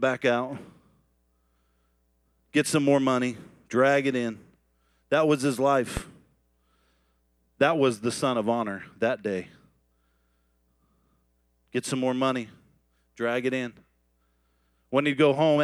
back out, get some more money, drag it in. That was his life. That was the son of honor that day. Get some more money, drag it in. When he'd go home